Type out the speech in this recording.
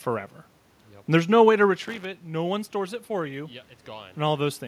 forever. Yep. there's no way to retrieve it. No one stores it for you. Yeah, it's gone. And all those